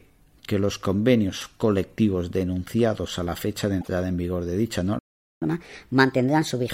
que los convenios colectivos denunciados a la fecha de entrada en vigor de dicha norma mantendrán su